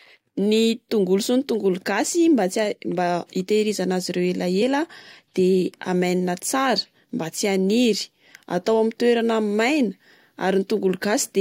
Ny tongolo sy ny tongolo gasy mba tsy mba hitehirizana azy ireo elaela dia hamainina tsara, mba tsy haniry. Atao amin'ny toerana maina. Ary tongolo gasy de